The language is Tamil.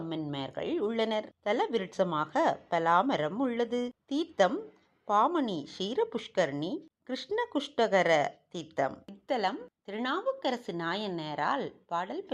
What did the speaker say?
அம்மன்மார்கள் உள்ளனர் தல விருட்சமாக பலாமரம் உள்ளது தீர்த்தம் பாமணி ஷீரபுஷ்கர்ணி கிருஷ்ண குஷ்டகர தீர்த்தம் இத்தலம் திருநாவுக்கரசு நாயன்னேரால் பாடல்